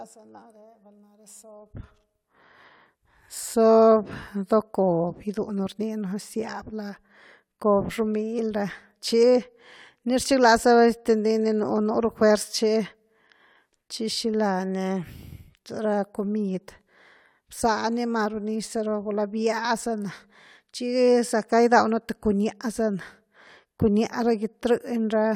naré val nare, zob-zob do cob gidúnu rninu ziab lani, cob xomily ra, chi ni rchiglaza es que nini nú ru fuerz chi, chi xila ni, za rá comid, bzá ni maru nix za rawa, gulá bía za na, chi zack ga gidaw nú th cuñáh za na, cuñáh ra git-rëny ra,